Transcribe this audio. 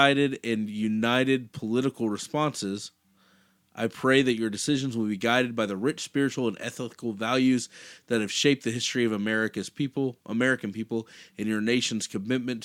and united political responses. I pray that your decisions will be guided by the rich spiritual and ethical values that have shaped the history of America's people, American people, and your nation's commitment